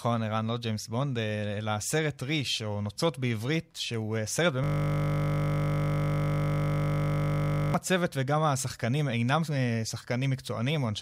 נכון, ערן, לא ג'יימס בונד, אה, אלא סרט ריש, או נוצות בעברית, שהוא אה, סרט באמת הצוות וגם השחקנים אינם שחקנים מקצוענים, או אנשי